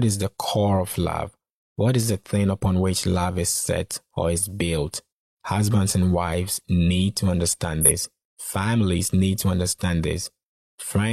is the core of love? What is the thing upon which love is set or is built? Husbands and wives need to understand this. Families need to understand this. Friends